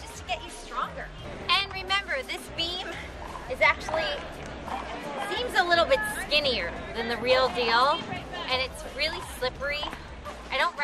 just to get you stronger. And remember, this beam is actually, seems a little bit skinnier than the real deal. And it's really slippery. I don't